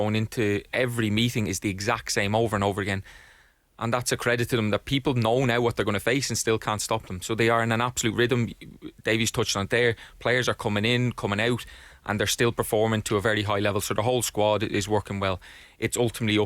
going into every meeting is the exact same over and over again. And that's a credit to them that people know now what they're going to face and still can't stop them. So they are in an absolute rhythm. Davies touched on it there. Players are coming in, coming out, and they're still performing to a very high level. So the whole squad is working well. It's ultimately